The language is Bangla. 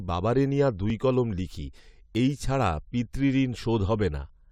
বাবারে নিয়া দুই কলম লিখি। এইছাড়া পিতৃঋণ শোধ হবে না।